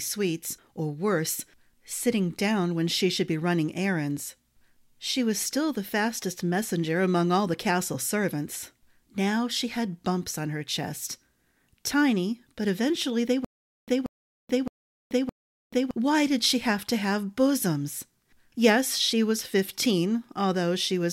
sweets, or worse, sitting down when she should be running errands. She was still the fastest messenger among all the castle servants. Now she had bumps on her chest. Tiny, but eventually they would Why did she have to have bosoms? Yes, she was fifteen, although she was